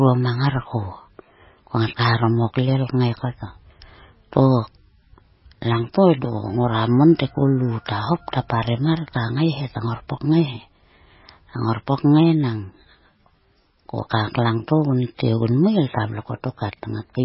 mang ngar ko. Ko ngat kaeharom o klel kngai kotok. To edo langto ngora mon te ko lu ta hop ta parem mar ta ngai he. Ta ngor pok ngai nang, ko kak langto ogunte. Ogun meil ta vle kotok kat. He ngat